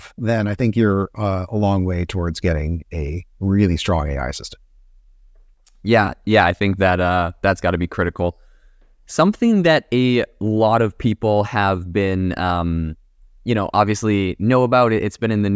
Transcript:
then I think you're uh, a long way towards getting a really strong AI assistant. Yeah, yeah, I think that uh, that's got to be critical something that a lot of people have been, um, you know, obviously know about it. It's been in the